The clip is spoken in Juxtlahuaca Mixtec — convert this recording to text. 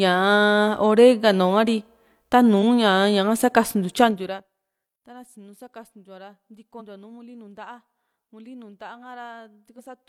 ñaa oregano ha´ri tanu ñaa ña´ka sakasuntiu tyantiu ra tasinu sakasuntiu ra ntikontiu nùù mulinu nta´a mulinu nta´a kara tuka